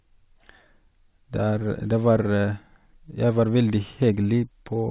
det er det var Jeg var veldig kjedelig på